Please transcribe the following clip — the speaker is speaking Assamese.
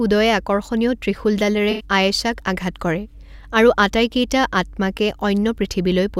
উদয়ে আকৰ্ষণীয় ত্ৰিশূলডালেৰে আয়েশাক আঘাত কৰে আৰু আটাইকেইটা আত্মাকে অন্য পৃথিৱীলৈ